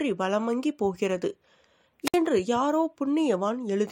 வளமங்கி போகிறது என்று யாரோ புண்ணியவான்